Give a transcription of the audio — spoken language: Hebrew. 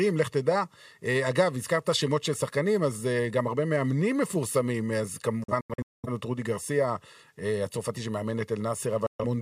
לך תדע. אגב, הזכרת שמות של שחקנים, אז גם הרבה מאמנים מפורסמים, אז כמובן ראינו כולנו את רודי גרסיה, הצרפתי שמאמן את אל-נאסר, אבל רמון